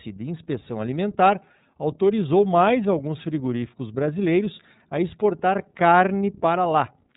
de Inspeção Alimentar autorizou mais alguns frigoríficos brasileiros a exportar carne para lá.